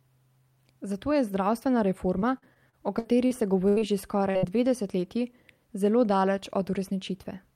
Zato je zdravstvena reforma, o kateri se govori že skoraj dve desetletji, zelo daleč od uresničitve.